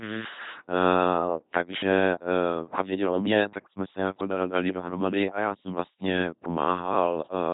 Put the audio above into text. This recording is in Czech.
mm-hmm. Uh, takže uh, a věděl o mě, tak jsme se jako dali dohromady a já jsem vlastně pomáhal uh,